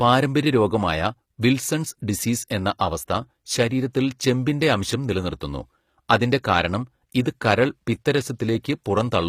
പാരമ്പര്യരോഗമായ Wilson's disease എന്ന അവസ്ഥ ശരീരത്തിൽ ചെമ്പിന്റെ ആംശം നിലനിർത്തുന്നു, അതിന്റെ കാരണം ഇത് കരൾ പിത്തരസത്തിലേക്ക് പുറന്തള്ളുന്നില്ല.